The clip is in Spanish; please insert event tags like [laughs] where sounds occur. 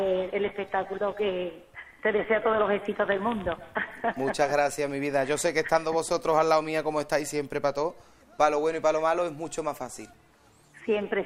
ver el espectáculo que, te deseo todos los éxitos del mundo. [laughs] Muchas gracias, mi vida. Yo sé que estando vosotros al lado mía como estáis siempre para todo, para lo bueno y para lo malo es mucho más fácil. Siempre,